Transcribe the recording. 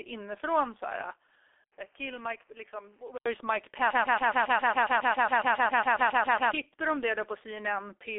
inifrån så här, eh, kill Mike, liksom, where is Mike Pence klippte de det då på CNN till